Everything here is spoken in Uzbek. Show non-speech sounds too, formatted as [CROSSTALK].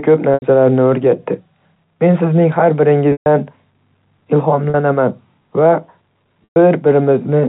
ko'p narsalar o'rgatdi. [NOISE] Men sizning har biringizdan ilhomlanaman va bir-birimizni